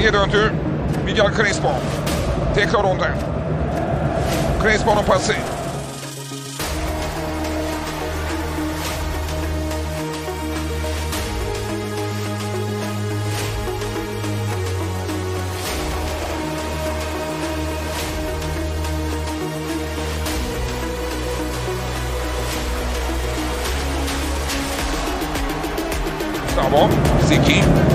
Geriye döndü. Miguel Crespo. Tekrar onda. Crespo'nun pası. Gustavo, Zeki,